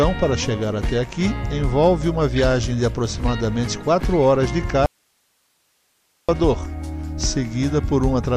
para chegar até aqui envolve uma viagem de aproximadamente 4 horas de carro Salvador, seguida por uma